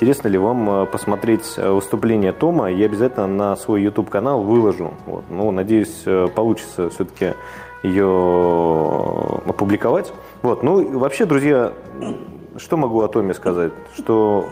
Интересно ли вам э, посмотреть э, выступление Тома? Я обязательно на свой YouTube-канал выложу. Вот. Ну, надеюсь, э, получится все-таки ее опубликовать. Вот. Ну, вообще, друзья, что могу о Томе сказать? Что